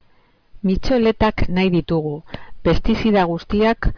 Mitxoletak nahi ditugu, pestizida guztiak